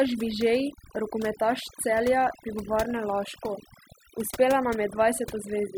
Žvižej, rokometaš Celja Pivovarne Laško: "Uspela nam je dvajseta zvezdica.